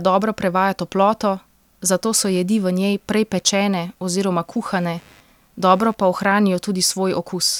dobro prevaja toploto, zato so jedi v njej prej pečene oziroma kuhane, dobro pa ohranijo tudi svoj okus.